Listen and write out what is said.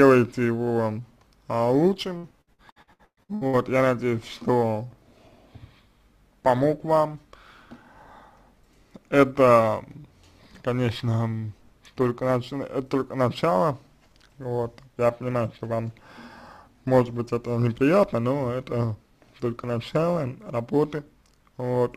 сделаете его а, лучшим. Вот, я надеюсь, что помог вам. Это конечно, только, нач только начало, вот, я понимаю, что вам, может быть, это неприятно, но это только начало работы, вот,